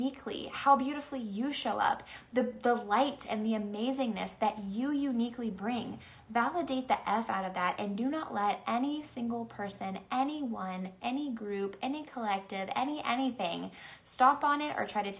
uniquely, how beautifully you show up, the, the light and the amazingness that you uniquely bring. Validate the F out of that and do not let any single person, anyone, any group, any collective, any anything stop on it or try to